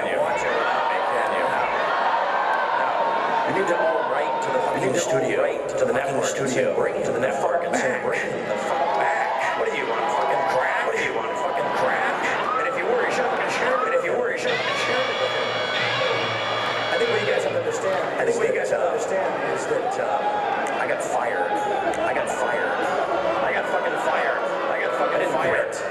watch it without me, can you? No. You need to all write to the fucking studio, to the network, and say, bring him the fuck back. What are you, on fucking crack? And if you were, you should have fucking shared it with him. I think what you guys have to understand is that um, I got fired. I got fucking fired.